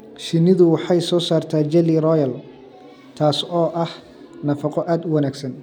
Shinnidu waxay soo saartaa jelly royal taasoo ah nafaqo aad u wanaagsan.